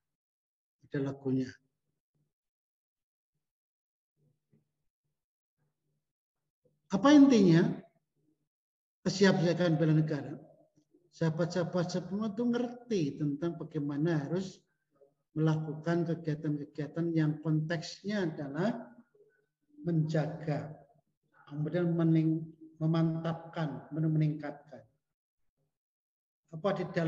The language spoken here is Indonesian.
Ada lagunya. Apa intinya? Kesiapsiagaan bela negara. Sahabat-sahabat semua itu ngerti tentang bagaimana harus melakukan kegiatan-kegiatan yang konteksnya adalah menjaga, kemudian mening, memantapkan, meningkatkan. Apa di